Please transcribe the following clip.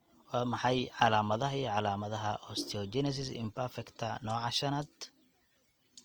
Waa maxay calaamadaha iyo calaamadaha Osteogenesis imperfecta nooca V?